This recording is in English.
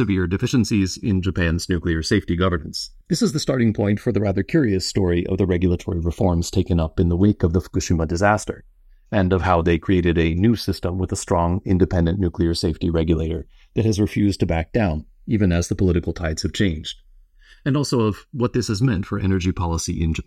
severe deficiencies in Japan's nuclear safety governance. This is the starting point for the rather curious story of the regulatory reforms taken up in the wake of the Fukushima disaster, and of how they created a new system with a strong, independent nuclear safety regulator that has refused to back down, even as the political tides have changed, and also of what this has meant for energy policy in